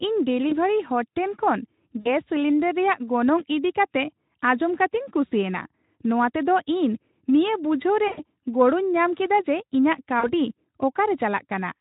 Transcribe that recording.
ᱤᱧ ᱰᱮᱞᱤᱵᱷᱟᱨᱤ ᱦᱚᱲ ᱴᱷᱮᱱ ᱠᱷᱚᱱ ᱜᱮᱥ ᱥᱤᱞᱤᱱᱰᱟᱨ ᱨᱮᱭᱟᱜ ᱜᱚᱱᱚᱝ ᱤᱫᱤ ᱠᱟᱛᱮᱜ ᱟᱡᱚᱢ ᱠᱟᱛᱮᱧ ᱠᱩᱥᱤᱭᱮᱱᱟ ᱾ ᱱᱚᱶᱟᱛᱮ ᱫᱚ ᱤᱧ ᱱᱤᱭᱟᱹ ᱵᱩᱡᱷᱟᱹᱣ ᱜᱚᱲᱚᱧ ᱧᱟᱢ ᱠᱮᱫᱟ ᱡᱮ ᱤᱧᱟᱹᱜ ᱠᱟᱹᱣᱰᱤ ᱚᱠᱟᱨᱮ ᱪᱟᱞᱟᱜ ᱠᱟᱱᱟ ᱾